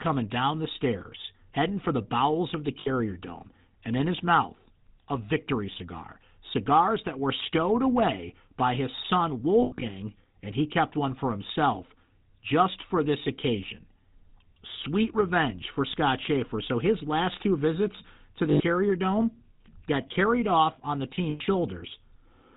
coming down the stairs, heading for the bowels of the Carrier Dome and in his mouth a victory cigar, cigars that were stowed away by his son Wolfgang, and he kept one for himself just for this occasion. Sweet revenge for Scott Shafer. So his last two visits to the Carrier Dome got carried off on the team's shoulders